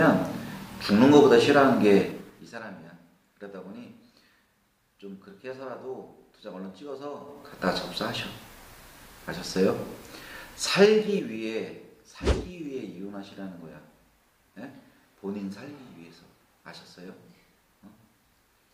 그러면 죽는 것보다 싫어하는 게 이 사람이야. 그러다 보니 좀 그렇게 해서라도 두 장 얼른 찍어서 갖다 접수하셔. 아셨어요? 살기 위해, 살기 위해 이혼하시라는 거야. 예? 본인 살기 위해서. 아셨어요?